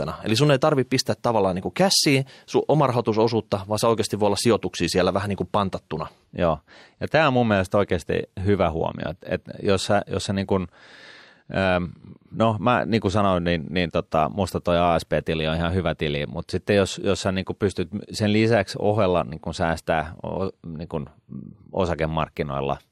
Eli sun ei tarvi pistää tavallaan niin kuin käsiin sun omarahoitusosuutta, vaan se oikeasti voi olla sijoituksia siellä vähän niin kuin pantattuna. Joo, ja tämä on mun mielestä oikeasti hyvä huomio, että, et jos sä, jos sä niin kuin ähm, No mä niin kuin sanoin, niin, niin tota, musta toi ASP-tili on ihan hyvä tili, mutta sitten jos, jos sä niin kuin pystyt sen lisäksi ohella niin kuin säästää niin kuin osakemarkkinoilla,